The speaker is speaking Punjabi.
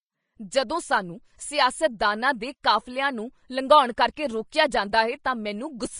ਜਦੋਂ ਸਾਨੂੰ ਸਿਆਸਤਦਾਨਾਂ ਦੇ ਕਾਫ਼ਲਿਆਂ ਨੂੰ ਲੰਘਾਉਣ ਕਰਕੇ ਰੋਕੀਆ ਜਾਂਦਾ ਹੈ ਤਾਂ ਮੈਨੂੰ ਗੁੱਸਾ